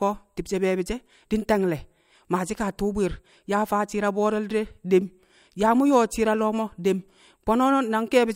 ko̱ ti̱bshe̱ be̱e̱bi̱ she̱ di̱ nte̱ngle̱, maashi̱n kaa tṵu̱ bwi̱ịr, yaa faa shi̱i̱r a bo̱o̱re̱l di̱re̱ dem, yaa mu̱ yo̱o̱ shi̱i̱ ra lo̱o̱ mo̱ dem. Fo̱no̱ na nke̱be̱shi̱